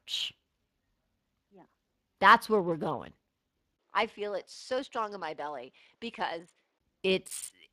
Yeah. That's where we're going. I feel it so strong in my belly because it's